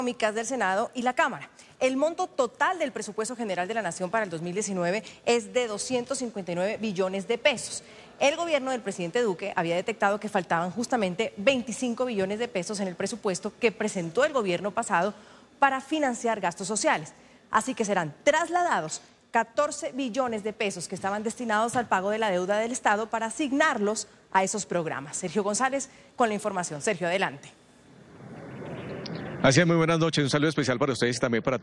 económicas del Senado y la Cámara. El monto total del presupuesto general de la Nación para el 2019 es de 259 billones de pesos. El gobierno del presidente Duque había detectado que faltaban justamente 25 billones de pesos en el presupuesto que presentó el gobierno pasado para financiar gastos sociales. Así que serán trasladados 14 billones de pesos que estaban destinados al pago de la deuda del Estado para asignarlos a esos programas. Sergio González con la información. Sergio, adelante. Así es, muy buenas noches. Un saludo especial para ustedes y también para